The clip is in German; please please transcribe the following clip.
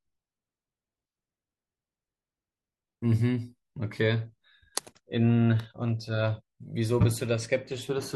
mhm, okay. In, und äh, wieso bist du da skeptisch, würdest du